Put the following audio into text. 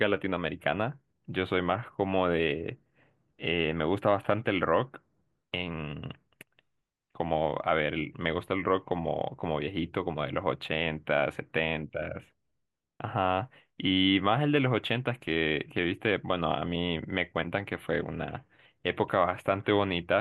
latinoamericana. Yo soy más como de... eh, me gusta bastante el rock. En, como, a ver, me gusta el rock como, como viejito, como de los 80, 70. Ajá. Y más el de los ochentas que, que viste, bueno, a mí me cuentan que fue una época bastante bonita